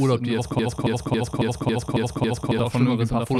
jetzt eine Woche Urlaub, die jetzt kommt. davon irgendwie ein paar Fotos